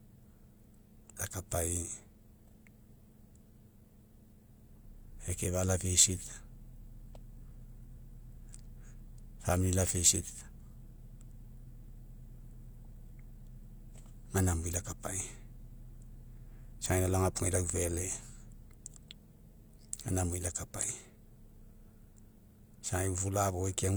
Lakapai, ekfa'a la la gaina amui lakapai. Isagai lalao agapugeai laufele, gaina amui lakapai. Isagai ufu la'afouai keagu,